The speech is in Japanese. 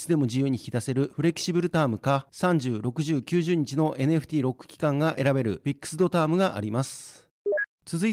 つでも自由に引き出せるフレキシブルタームか、30、60、90日の NFT ロック期間が選べるフィックスドタームがあります。続い